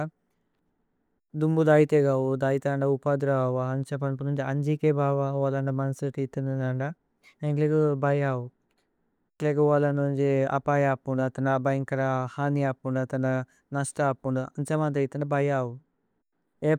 ദുമ്ബു ദൈതേഗ। വല ദൈതേഗ വല ഉപദ്ര വല അന്ഛ പന്പുന। വല അന്ജി കേ ബവ വല ന മന്സേതു ഏതേനു നന്ദ। ഏന്കല ബയ വല ഏന്കല വല ന അപയ അപുന। തന്ദ അബയന്കര ഹനി അപുന തന്ദ നസ്ത അപുന। അന്ഛ മന്ഥ ഏതേന ബയ വല ഏ